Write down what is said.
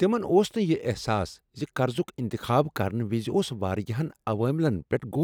تمن اوس نہٕ یہ احساس ز قرضک انتخاب کرنہٕ وز اوٚس واریاہن عوامل پٮ۪ٹھ غور